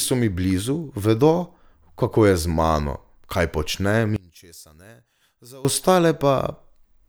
so mi blizu, vedo, kako je z mano, kaj počnem in česa ne, za ostale pa ...